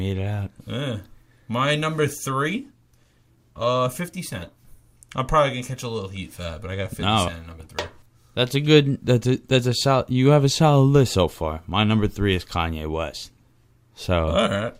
made it out. Yeah. My number three, uh, Fifty Cent. I'm probably gonna catch a little heat for that, but I got Fifty no. Cent number three. That's a good. That's a that's a solid. You have a solid list so far. My number three is Kanye West. So all right,